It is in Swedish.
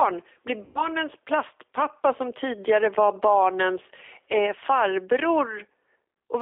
Blir barnens plastpappa som tidigare var barnens eh, farbror? Och